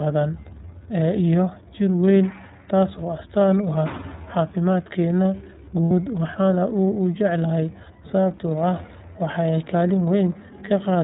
badan iyo jir weyn taasoo astaan u ah caafimaadkeeda guud waxaan aad u jecelahay sababta oo ah waxay kaalin weyn ka